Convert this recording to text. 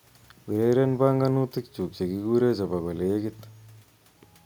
Ureren banganutiknyu chekiurereni chebo kolekit